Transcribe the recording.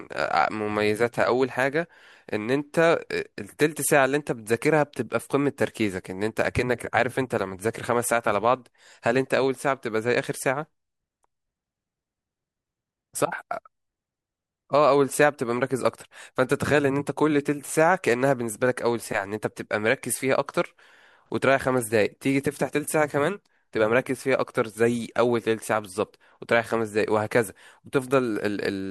ع- مميزاتها اول حاجه ان انت التلت ساعه اللي انت بتذاكرها بتبقى في قمه تركيزك ان انت اكنك عارف انت لما تذاكر خمس ساعات على بعض هل انت اول ساعه بتبقى زي اخر ساعه صح اه اول ساعه بتبقى مركز اكتر فانت تخيل ان انت كل تلت ساعه كانها بالنسبه لك اول ساعه ان انت بتبقى مركز فيها اكتر وتريح خمس دقايق تيجي تفتح تلت ساعه كمان تبقى مركز فيها اكتر زي اول تلت ساعه بالظبط وتريح خمس دقايق وهكذا وتفضل ال